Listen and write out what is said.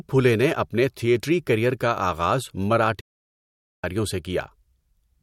پُھلے نے اپنے تھیٹری کیریئر کا آغاز مراٹھی اداکاریوں سے کیا۔